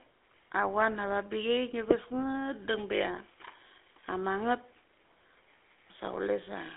chuang avabichia nge vas nget dungbe chia amang nget sa kule sa